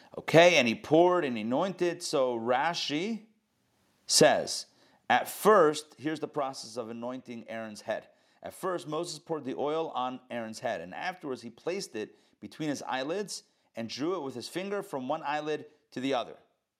Okay, and he poured and anointed. So Rashi says, at first, here's the process of anointing Aaron's head. At first, Moses poured the oil on Aaron's head, and afterwards he placed it between his eyelids and drew it with his finger from one eyelid to the other.